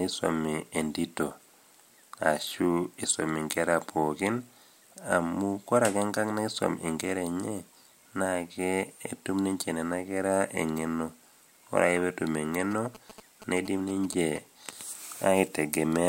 teisomi entito ashu isumi inkera pookin amu kore ake enkang naisum inkera enye naa ake ketum ninche nena kera eng'eno ore ake peetum eng'eno neidim ninche aitegemea